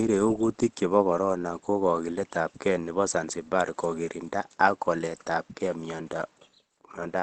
neiregu kuti chebo Corona ko kakiletabge nebo Zanzibar kokirinda ak koletageb miondop